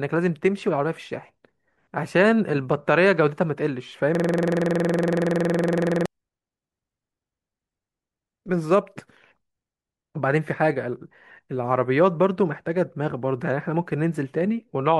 انك لازم تمشي والعربيه في الشاحن عشان البطاريه جودتها ما تقلش فاهم بالظبط وبعدين في حاجه ال- العربيات برضو محتاجه دماغ برضو يعني احنا ممكن ننزل تاني ونقعد